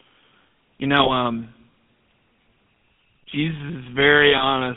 You know, um, Jesus is very honest